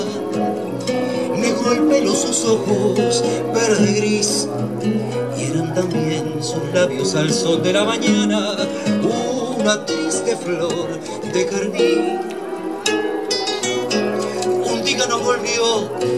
el pelo, sus ojos verde gris. Y eran también sus labios al sol de la mañana, una triste flor de carmín. Un día no volvió,